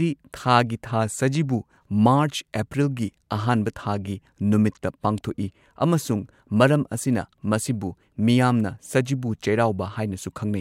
ꯊꯥꯒꯤ ꯊꯥ ꯁꯖꯤꯕꯨ ꯃꯥꯔꯆ ꯑꯦꯄ꯭ꯔꯤꯜ ꯒꯤ ꯑꯍꯥꯟꯕ ꯊꯥꯒꯤ ꯅꯨꯃꯤꯠꯇ ꯄꯥꯡꯊꯣꯛꯏ ꯑꯃꯁꯨꯡ ꯃꯔꯝ ꯑꯁꯤꯅ ꯃꯁꯤꯕꯨ ꯃꯤꯌꯥꯝꯅ ꯁꯖꯤꯕꯨ ꯆꯩꯔꯥꯎꯕ ꯍꯥꯏꯅꯁꯨ ꯈꯪꯅꯩ꯫